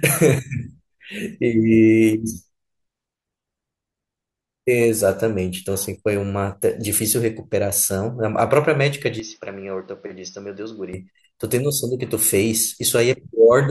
E, exatamente. Então, assim, foi uma te- difícil recuperação. A a própria médica disse para mim, a ortopedista, meu Deus, guri, tu tem noção do que tu fez? Isso aí é pior